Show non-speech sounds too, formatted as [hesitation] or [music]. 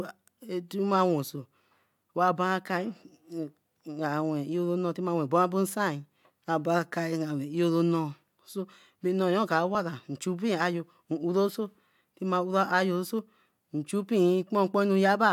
[hesitation] jima woso wey aba akai [unintelligible] bra bosan abro akai ami ero nnoo so bae nnoo ka awera nchu mpee ayo oroso mma ura ayo oso mchu mpee nkponuyaba